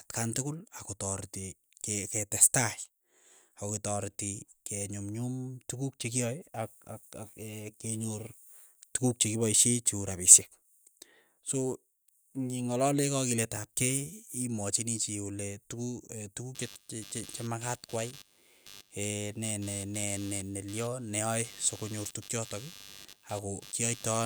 atkan tukul akotaretech ke- ketestai akotareti ke nyumnyum tukuk chekiae ak- ak- ak kenyoor tukuk chekipaishee che uu rapishek, so ng'ing'alale kakilet ap kei imwachini chii kole tuku tukuk chet che- che- chemakat kwai nee ne- ne- ne nelion ne ae sokonyor tukchotok ii, ako kiyaitoi